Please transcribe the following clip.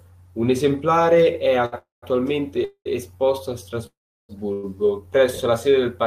Un esemplare è attualmente esposto a Strasburgo, presso la sede del